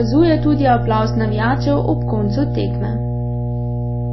dokazuje tudi aplavz navijačev ob koncu tekme.